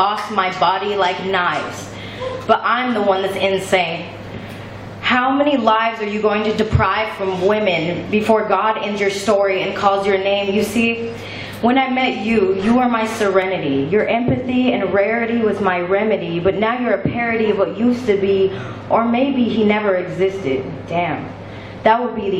emboss my body like knives. But I'm the one that's insane. How many lives are you going to deprive from women before God ends your story and calls your name? You see, when I met you, you were my serenity. Your empathy and rarity was my remedy, but now you're a parody of what used to be, or maybe he never existed. Damn, that would be the